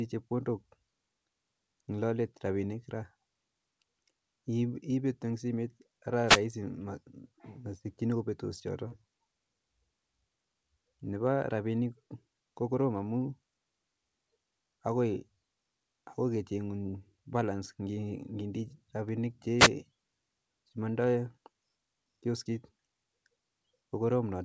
chepkondok in lalet rabinik raa, iipe kityo eng simet raa raisi masikchini kopetyo choto, nepo rabinik ko korom amu ako kechengun balance ngindii rabinik che mandoi kioskit ko korom noto